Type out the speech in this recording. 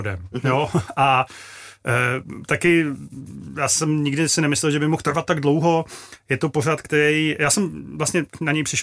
Mm-hmm. Jo? A E, taky já jsem nikdy si nemyslel, že by mohl trvat tak dlouho. Je to pořád, který... Já jsem vlastně na něj přišel,